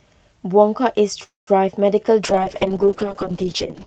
Buangkok East Drive Medical Drive and Gurkha Contingent